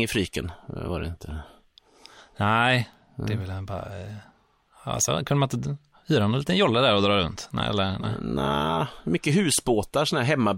i Fryken, eh, var det inte. Nej, det är mm. väl bara... Eh, alltså, kunde man inte Hyr han en liten jolle där och drar runt? Nej, eller? Nej, Nä, mycket husbåtar, sådana här